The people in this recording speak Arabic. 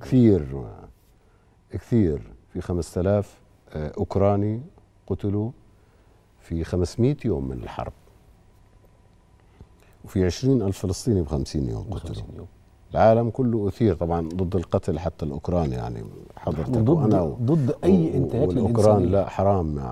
كثير كثير في 5000 آه، أوكراني قتلوا في 500 يوم من الحرب وفي 20000 فلسطيني ب 50 يوم قتلوا 50 يوم. العالم كله اثير طبعا ضد القتل حتى الأوكران يعني حضرتك ضد وانا و... ضد اي انتهاك الاوكران لا حرام